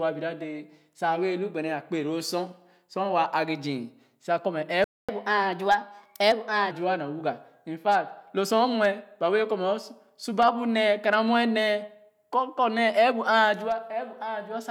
tuah biradɛɛ sa a wɛɛ lo gbene a kpè loo sor sor wa agih zü sa kɔ ɛɛbu ãã zua ɛɛbu ãã zua na wuga infactlo sor sor o mue ba wɛɛ kɔ mɛɛ su su ba bu nee kaana mue nee kɔkɔ nee ɛɛbu ãã zua ɛɛbu ãã zua sa